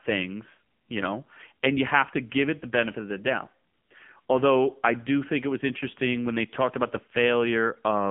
things, you know, and you have to give it the benefit of the doubt. Although I do think it was interesting when they talked about the failure of